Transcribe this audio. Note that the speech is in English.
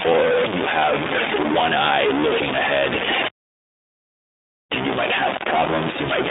or you have one eye looking ahead and you might have problems you might